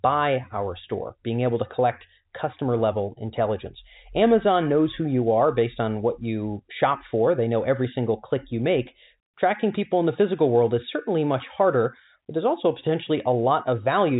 by our store, being able to collect customer level intelligence. Amazon knows who you are based on what you shop for, they know every single click you make. Tracking people in the physical world is certainly much harder, but there's also potentially a lot of value